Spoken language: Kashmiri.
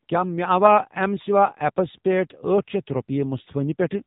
کیٛاہ مےٚ آوا ایٚم سٕوا ایپس پٮ۪ٹھ أٹھ شیتھ رۄپیہِ مُصطفیٰ نہِ پٮ۪ٹھٕ؟